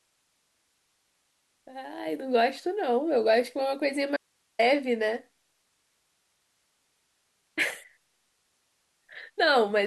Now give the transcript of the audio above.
Ai, não gosto não. Eu gosto com uma coisinha leve, né? Não, mas